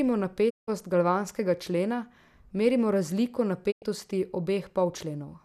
napetost galvanskega člena, merimo razliko napetosti obeh polčlenov.